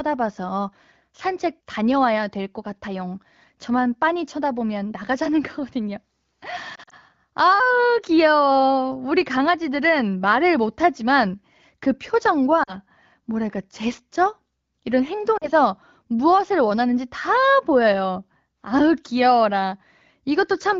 쳐다봐서 산책 다녀와야 될 것 같아요. 저만 빤히 쳐다보면 나가자는 거거든요. 아우, 귀여워. 우리 강아지들은 말을 못하지만 그 표정과 뭐랄까, 제스처? 이런 행동에서 무엇을 원하는지 다 보여요. 아우, 귀여워라. 이것도 참